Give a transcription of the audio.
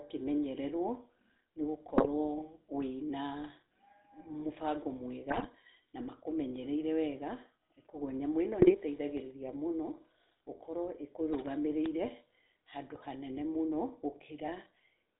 ũkĩmenyererwo, nĩ gũkorwo wĩna mũbango mwega na makũmenyereire wega, koguo nyamũ ĩno nĩ ĩgũteithagĩrĩria mũno, gũkorwo ĩkũrũgamĩrĩire, handũ hanene mũno gũkĩra